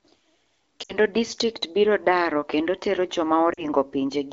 Kendo distrikt biro daro kendo tero joma oringo pinje